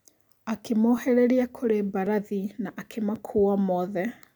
Akĩmohereria kũrĩ mbarathi na akĩmakuua mothe.